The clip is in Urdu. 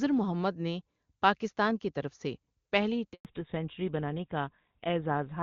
محمد نے پاکستان کی طرف سے پہلی ٹیسٹ سنچری بنانے کا اعزاز